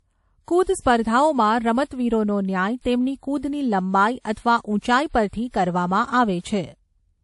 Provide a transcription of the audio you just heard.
કુદ સ્પર્ધાઓમાં, રમતવીરોનો ન્યાય તેમની કુદની લંબાઈ અથવા ઊંચાઈ પરથી કરવામાં આવે છે.